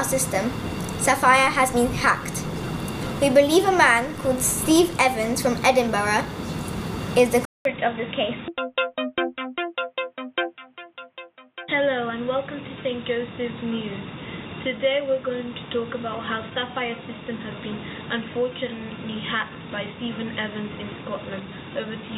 system. Sapphire has been hacked. We believe a man called Steve Evans from Edinburgh is the culprit of this case. Hello and welcome to St. Joseph's News. Today we're going to talk about how Sapphire system has been unfortunately hacked by Stephen Evans in Scotland. Over to